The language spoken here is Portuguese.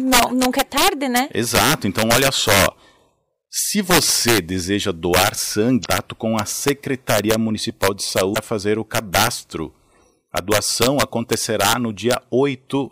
não, nunca é tarde, né? Exato. Então, olha só. Se você deseja doar sangue, contato com a Secretaria Municipal de Saúde fazer o cadastro a doação acontecerá no dia 8